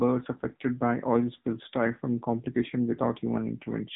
birds affected by oil spills die from complications without human intervention.